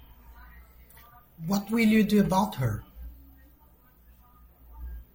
What will you do about her?